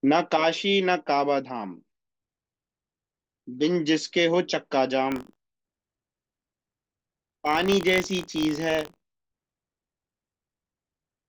ना काशी ना काबा धाम बिन जिसके हो चक्का जाम पानी जैसी चीज है